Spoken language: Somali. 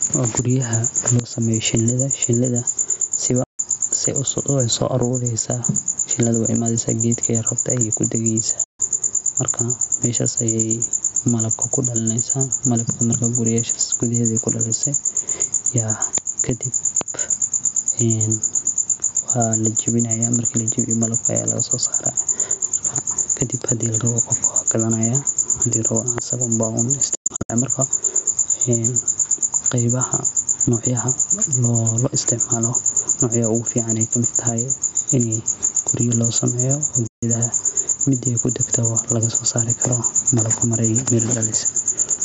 Waa aad oga muqda sawirka gaguraha shinida. Gobolka aan ku noolahay wuxuu leeyahay cimilo ku habboon koritaanka kaabajka sidoo kalena biyaha iyo ciidda waa kuwo taageeri kara. Haddii beeraleyda iska kaashadaan beeralaynta kaabajka oo ay helaan tababar iyo suuq toos ah wax badan bay ka faa’iideyn karaan. Kobcinta kaabajka waa fursad fiican oo aan u arko mid ganacsi ahaan lagu guuleysan karo.